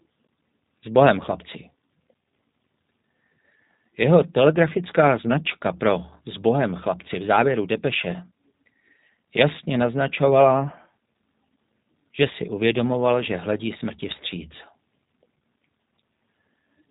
S Bohem, chlapci. Jeho telegrafická značka pro S Bohem chlapci v závěru depeše jasně naznačovala, že si uvědomoval, že hledí smrti vstříc.